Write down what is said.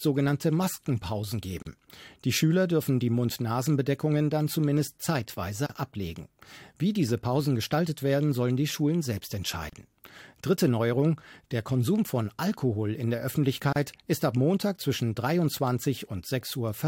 sogenannte Maskenpausen geben. Die Schüler dürfen die Mund-Nasen-Bedeckungen dann zumindest zeitweise ablegen. Wie diese Pausen gestaltet werden, sollen die Schulen selbst entscheiden. Dritte Neuerung, der Konsum von Alkohol in der Öffentlichkeit ist ab Montag zwischen 23 und 6 Uhr